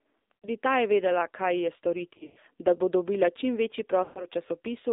Tudi ta je vedela, kaj ji je storiti, da bo dobila čim večji prostor v časopisu